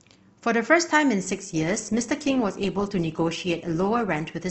for the first time in six years Mister King was able to negotiate a lower rent with